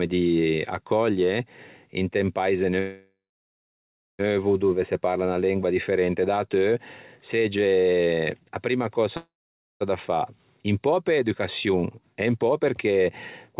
dî accoglie inte un paise neuvo dove se parla unna lengua differente da-a teu segge a primma cösa da fâ. Un pö pe educaçion e un pö perché